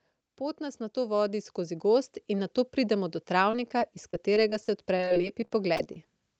Pot nas nato vodi skozi gozd in nato pridemo do travnika, iz katerega se odprejo lepi pogledi.